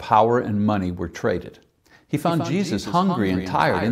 power and money were traded. He found Jesus hungry and tired in the